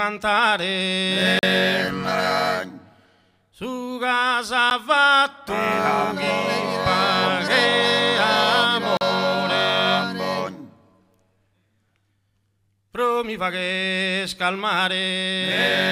gantare. Den bambon. Zugaz abatu. Den mi vagues calmare.